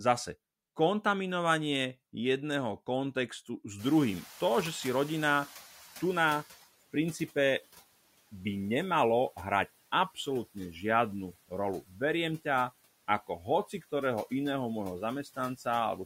Zase, kontaminovanie jedného kontextu s druhým. To, že si rodina tu na v princípe by nemalo hrať absolútne žiadnu rolu. Beriem ťa, ako hoci ktorého iného môjho zamestnanca alebo